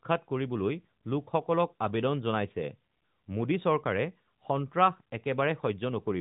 উৎখাত কৰিবলৈ লোকসকলক আবেদন জনাইছে, মোদী চৰকাৰে সন্ত্ৰাস একেবাৰে সহ্য নকৰিব